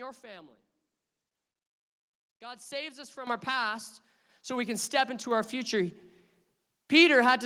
your family. God saves us from our past so we can step into our future. Peter had to